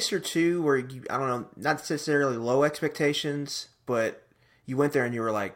or two where you I don't know, not necessarily low expectations, but you went there and you were like